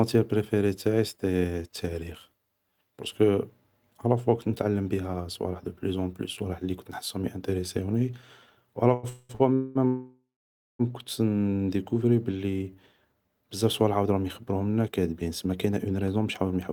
ماتيار بريفيري تاعي سيتي التاريخ, بارسكو الافوا كنت نتعلم بيها صوالح دوبلوس اون بلوس صوالح اللي كنت نحسهم يانتيريسيوني, و الافوا كنت مام انديكوفري بلي بزاف صوالح عاود راهم يخبروهوملنا كادبين, سما كاينة اون ريزون باش راهم عاود